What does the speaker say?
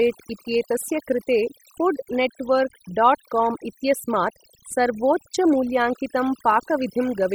इत्येतस्य कृते food network dot com इत्यस्मात् सर्वोच्चमूल्याङ्कितं पाकविधिं